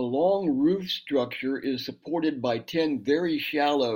long roof structure is supported by ten very shallow